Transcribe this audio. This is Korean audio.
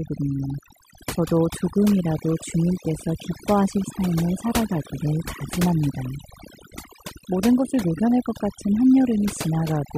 드리며 저도 조금이라도 주님께서 기뻐하실 삶을 살아가기를 다짐합니다. 모든 것을 녹여낼 것 같은 한여름이 지나가고